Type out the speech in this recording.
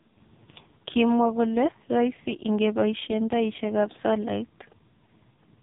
Kimwaa kole roisi ingepoishen taishekap solait